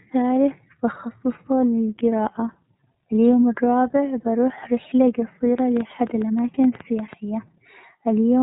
الثالث بخصصه للجراءة، الرابع بروح رحلة جصيرة لحد الأماكن السياحية، اليوم